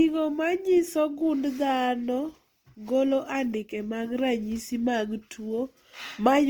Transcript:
Gigo manyiso gund dhano golo andike mag ranyisi mag tuo